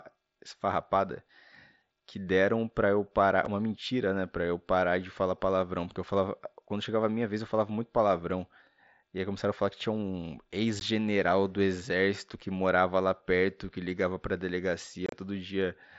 esfarrapada que deram para eu parar, uma mentira, né, para eu parar de falar palavrão, porque eu falava quando chegava a minha vez, eu falava muito palavrão. E aí começaram a falar que tinha um ex-general do exército que morava lá perto, que ligava pra delegacia todo dia